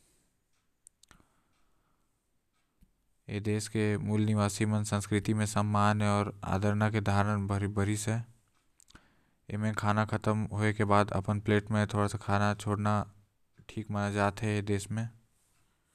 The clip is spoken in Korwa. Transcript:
है।